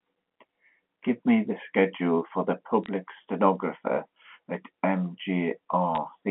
Give me the schedule for Public Stenographer at MJR